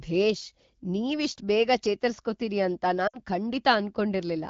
ಭೇಷ್! ನೀವಿಷ್ಟ್‌ ಬೇಗ ಚೇತರ್ಸ್ಕೊತೀರಿ ಅಂತ ನಾನ್ ಖಂಡಿತ ಅನ್ಕೊಂಡಿರ್ಲಿಲ್ಲ.